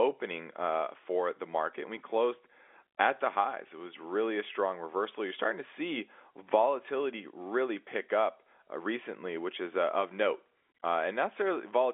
opening uh, for the market. And we closed at the highs. It was really a strong reversal. You're starting to see volatility really pick up uh, recently, which is uh, of note. Uh, and not necessarily